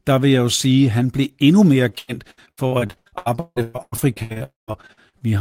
der vil jeg jo sige, at han blev endnu mere kendt for at arbejde for Afrika, og vi